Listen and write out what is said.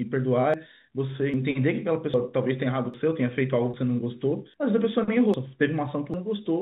perdoar é você entender que aquela pessoa talvez tenha errado você, ou tenha feito algo você não gostou. Às vezes a pessoa nem errou, só teve uma ação que não gostou.